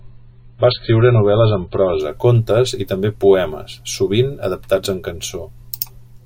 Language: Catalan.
Va escriure novel·les en prosa, contes i també poemes, sovint adaptats en cançó.